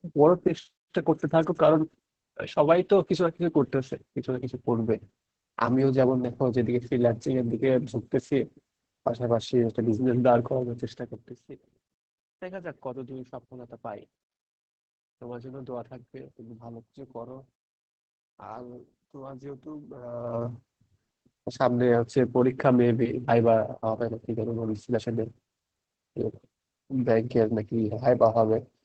বড় চেষ্টা করতে থাকো কারণ সবাই তো কিছু না কিছু করতেছে কিছু না কিছু করবে আমিও যেমন দেখো যেদিকে ফ্রিল্যান্সিং এর দিকে ঢুকতেছি পাশাপাশি একটা বিজনেস দাঁড় করানোর চেষ্টা করতেছি দেখা যাক কতদূর সফলতা পাই তোমার জন্য দোয়া থাকবে তুমি ভালো কিছু করো আর তোমার যেহেতু সামনে হচ্ছে পরীক্ষা মেবি ভাইবা হবে নাকি জানি বলছিল আসলে ব্যাংকের নাকি ভাইবা হবে